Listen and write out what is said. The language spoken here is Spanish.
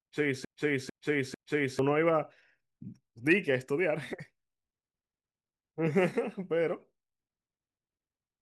uno iba, di que a estudiar, pero